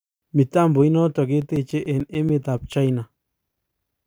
Mtambo inotok keteche eng emet ap china